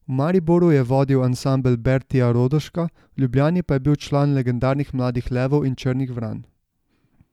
V Mariboru je vodil ansambel Bertija Rodoška, v Ljubljani pa je bil član legendarnih Mladih levov in Črnih vran.